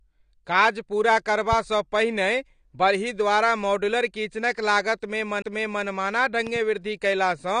काज पूरा करबासँ पहिनहि बड़ही द्वारा मॉड्यूलर किचनक लागतमे मनमाना ढङ्गे वृद्धि कयलासँ